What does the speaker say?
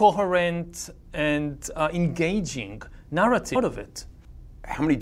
coherent and uh, engaging narrative out of it. How many